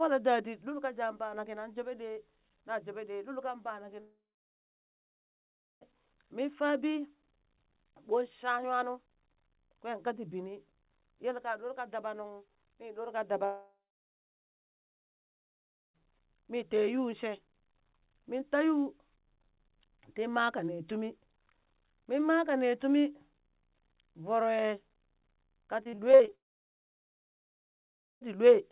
pala dadit lul kajaa bana kinan jubee ɗee, na jubee ɗee, lul kan jaa bana kinan min fa bi ɓon sha nwaan nu kwan kati binii, yelka doree ka dabanung ni ɗoree ka dabanung, mii tee yuu shee, min ta yuu, tin maka nee tumi, min maka nee tumi voree kati lwee kati lwee.